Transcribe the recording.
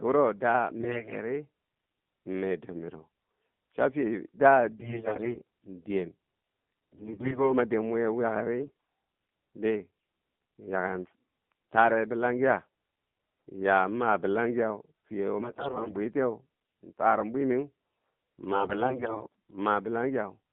wuro da me keeri in me dor miro, cha fiye da diye kari in diyem, bwiko ma dim wo wyakkeri, di yaken tare bilangya yaa ma bilangya fiye wo ma ta tarbang bwitiyeu ntarum bwiimiu, mmaa bilangyau, m mabilangyau